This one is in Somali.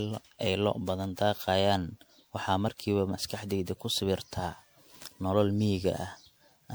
ay lo' badan daaqayaan, waxaan markiiba maskaxdayda ku sawirtaa nolol miyiga ah.